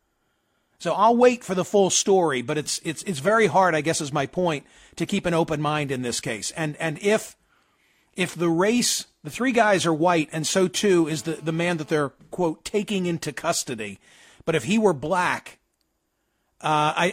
So I'll wait for the full story, but it's it's it's very hard, I guess, is my point, to keep an open mind in this case. And and if if the race, the three guys are white, and so too is the, the man that they're, quote, taking into custody. But if he were black, uh, I,